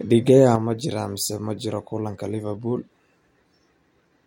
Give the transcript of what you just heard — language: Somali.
De Gea ma jiraa mise ma jiro kulanka Liverpool?